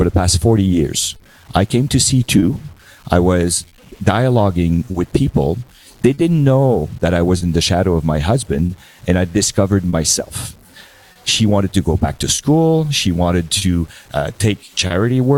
the past forty years. I came to C2. I was." dialoguing with people they didn't know that i was in the shadow of my husband and i discovered myself she wanted to go back to school. She wanted to uh, take charity